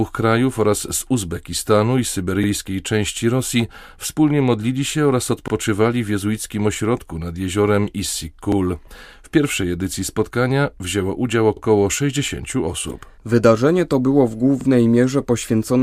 krajów oraz z Uzbekistanu i syberyjskiej części Rosji wspólnie modlili się oraz odpoczywali w jezuickim ośrodku nad jeziorem Issyk-Kul. W pierwszej edycji spotkania wzięło udział około 60 osób. Wydarzenie to było w głównej mierze poświęcone